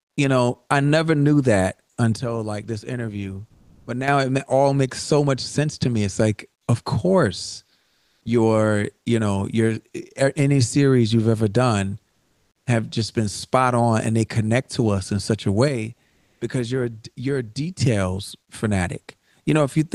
you know, I never knew that until like this interview, but now it all makes so much sense to me. It's like, of course, your, you know, your er, any series you've ever done have just been spot on and they connect to us in such a way because you're a, you're a details fanatic. You know, if you think